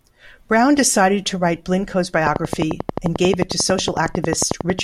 Brown decided to write Blincoe's biography and gave it to social activist Richard